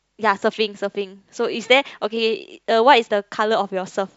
yea surfing surfing so is there okay uh what is the colour of your surf